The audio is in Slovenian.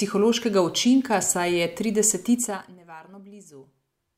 psihološkega učinka, saj je tridesetica nevarno blizu ...